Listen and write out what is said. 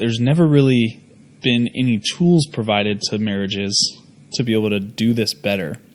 there's never really been any tools provided to marriages to be able to do this better.